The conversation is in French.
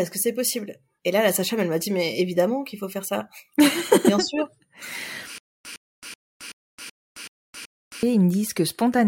Est-ce que c'est possible et là, la Sacha, elle m'a dit, mais évidemment qu'il faut faire ça. Bien sûr. ils me disent que spontanément,